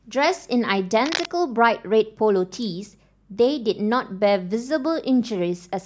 dressed in identical bright red polo tees they did not bear visible injuries